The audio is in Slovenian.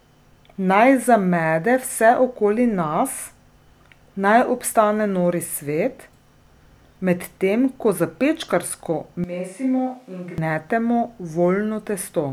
Naj zamede vse okoli nas, naj obstane nori svet, medtem ko zapečkarsko mesimo in gnetemo voljno testo.